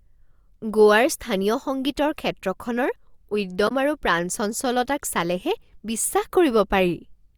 গোৱাৰ স্থানীয় সংগীতৰ ক্ষেত্ৰখনৰ উদ্যম আৰু প্ৰাণচঞ্চলতাক চালেহে বিশ্বাস কৰিব পাৰি।